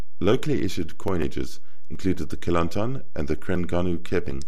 Locally issued coinages included the Kelantan and Trengganu keping,